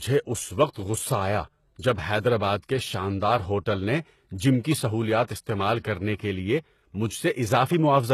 اس وقت غصہ آیا جب حیدرآباد کے شاندار ہوٹل نے جم کی سہولیات استعمال کرنے کے لیے مجھ سے اضافی معاوضہ